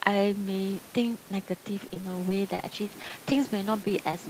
I may think negative in a way that actually things may not be as